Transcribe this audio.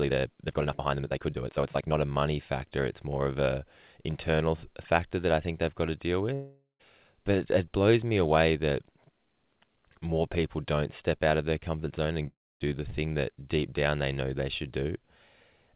they're, they've got enough behind them that they could do it. So it's like not a money factor, it's more of a internal factor that I think they've got to deal with. But it, it blows me away that more people don't step out of their comfort zone and do the thing that deep down they know they should do.